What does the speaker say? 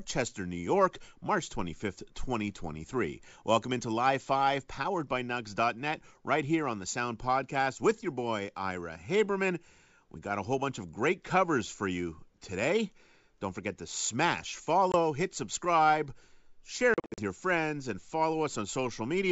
Chester, New York, March 25th, 2023. Welcome into Live 5, powered by Nugs.net, right here on the Sound Podcast with your boy, Ira Haberman. We got a whole bunch of great covers for you today. Don't forget to smash, follow, hit subscribe, share it with your friends, and follow us on social